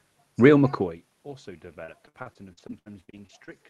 Real McCoy also developed a pattern of sometimes being strictly